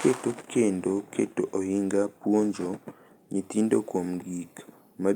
keto kendo keto ohinga puonjo nyithindo kuom gik